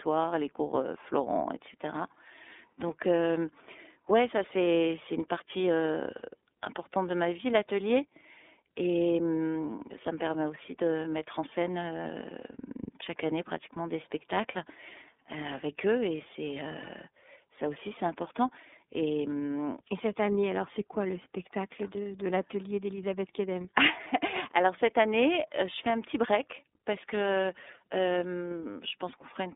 les cours Florent, etc. Donc ouais, ça c'est une partie importante de ma vie, l'atelier, et hum, ça me permet aussi de mettre en scène chaque année pratiquement des spectacles avec eux, et c'est ça aussi c'est important. Hum, et, cette année, alors c'est quoi le spectacle de, l'atelier d'Elisabeth Kedem Alors cette année, euh, je fais un petit break parce que euh, je pense qu'on fera une